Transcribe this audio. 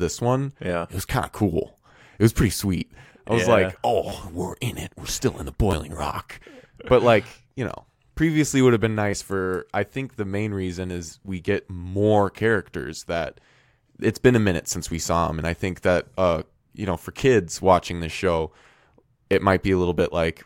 this one. Yeah. It was kind of cool. It was pretty sweet. I was yeah. like, oh, we're in it. We're still in the boiling rock. But like, you know, previously would have been nice for I think the main reason is we get more characters that it's been a minute since we saw them and I think that uh you know, for kids watching this show, it might be a little bit like,